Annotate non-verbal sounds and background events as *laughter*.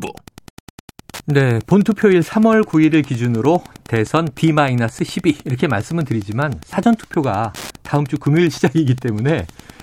네, 본투표일 3월 9일을 기준으로 대선 D-12 이렇게 말씀은 드리지만 사전투표가 다음 주 금요일 *laughs* 시작이기 때문에